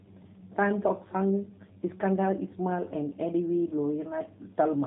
Tan Tock San Iskandar Ismail and Edwy Lyonet Talma